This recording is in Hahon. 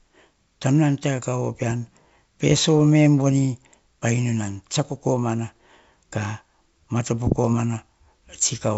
Taim nom, ta e kaovo pean, pe sovo me em voni pa inuuu nan tsiako komana, ka matopo komana tsi e kaovo